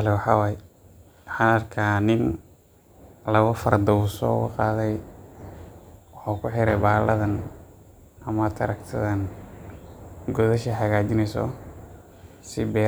leh waxaa waye waxan arki haya nin lawa farda ayuso qadhey wuxuu kuxire bahaladan ama wax yalahan godasha hagajineyso si